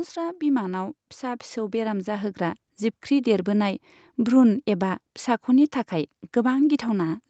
बिमानाव फिसा फिसौ बेराम जाहोग्रा जिबख्रि देरबोनाय भ्रुण एबा फिसाख'नि थाखाय गोबां गिथावना